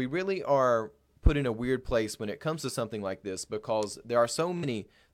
really are put in a weird place when it comes to something like this because there are so many